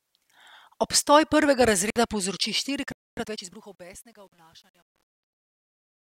Obstoj prvega razreda povzroči štirikrat več izbruhov besnega obnašanja potnikov.